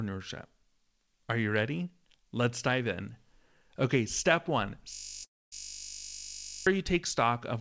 entrepreneurship. Are you ready? Let's dive in. Okay, step one where you take stock of